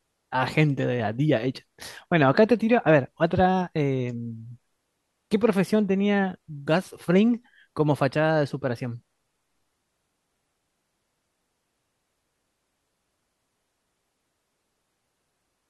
Agente de la DIA hecha. Bueno, acá te tiro, a ver, otra. eh, ¿qué profesión tenía Gus Fring como fachada de superación?